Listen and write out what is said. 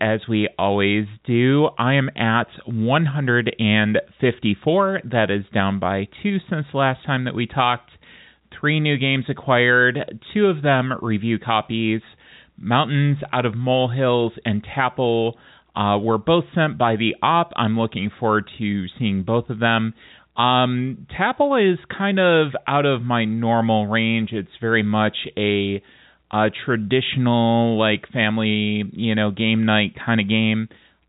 as we always do. I am at 154. That is down by two since the last time that we talked. Three new games acquired, two of them review copies Mountains Out of Molehills and Tapple uh, were both sent by the op. I'm looking forward to seeing both of them. Um, Tapple is kind of out of my normal range. It's very much a, a traditional, like family, you know, game night kind of game.